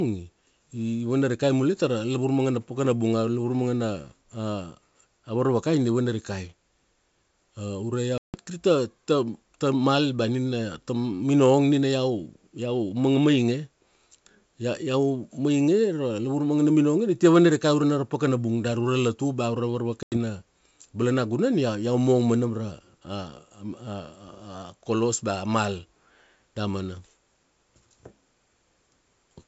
i vana rikai mulai tara lavur mangana pakana bung. A lavur mangana a varvakai ni i vana rikai. Ure iau iat kir ta, ta ta mal ba nina ta minong nina iau iau manga mainge. Ia iau mainge ra lavur mangana minong nia i tia vanarikai ure na ra pakana bung. Dar ure ra latu, ba varvakai na balanagunan, ia iau mong ma nam ra kolos bea mal. Damana.